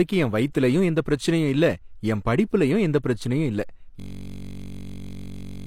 என் வயித்துலயும் எந்தப் பிரச்சினையும் இல்லை, என் படிப்புலயும் எந்தப் பிரச்சனையும் இல்ல,